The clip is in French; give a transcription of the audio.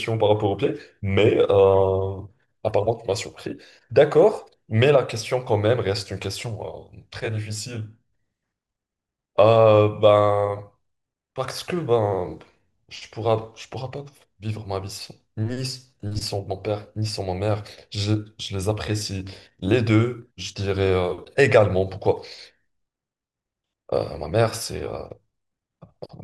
par rapport au play, mais euh, apparemment, tu m'as surpris. D'accord, mais la question quand même reste une question euh, très difficile. Euh, ben, parce que ben, je pourra, je pourra pas vivre ma vie sans, ni, ni sans mon père, ni sans ma mère. Je, je les apprécie les deux, je dirais euh, également. Pourquoi? Euh, ma mère, c'est euh, ma